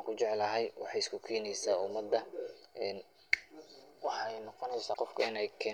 kujeclahay waxaay isku keneysa umada, waxeey noqoneysa qofka